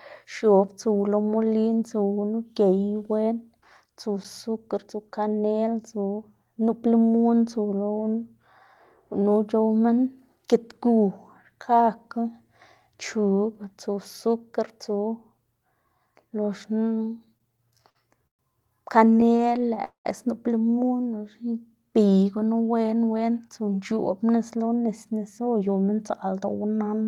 x̱ob tsuw lo molin tsuw gunu gey wen, tsu sukr tsu kanel tsu, nup limun tsu lo gunu, gunu c̲h̲ow minn. Gitgu xkakga chug tsu sukr tsu loxna kanel lëꞌkga snup limun loxna ibiy gunu wen wen tsu nc̲h̲oꞌb nis lo nis nisu o yu minn dzaꞌl ldoꞌwu nanu,